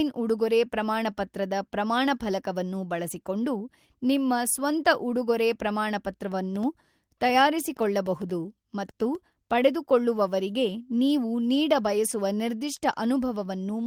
ಉಡುಗೊರೆ ಪ್ರಮಾಣಪತ್ರದ ಪ್ರಮಾಣ ಫಲಕವನ್ನು ಬಳಸಿಕೊಂಡು ನಿಮ್ಮ ಸ್ವಂತ ಉಡುಗೊರೆ ಪ್ರಮಾಣಪತ್ರವನ್ನು ತಯಾರಿಸಿಕೊಳ್ಳಬಹುದು ಮತ್ತು ಪಡೆದುಕೊಳ್ಳುವವರಿಗೆ ನೀವು ನೀಡ ಬಯಸುವ ನಿರ್ದಿಷ್ಟ ಅನುಭವವನ್ನು